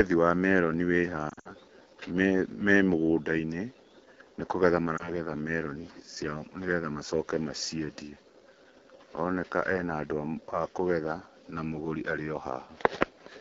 wa meroni wĩ haha, me mũgũnda-inĩ nĩ kũgetha maragetha meroni ciao nĩ getha macoke maciendie. Aroneka ena andũ a kũgetha na mũgũri arĩ o haha.